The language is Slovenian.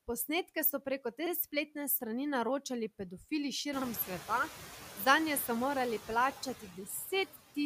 Posnetke so preko te spletne strani naročali pedofili širom sveta, zanje so morali plačati deset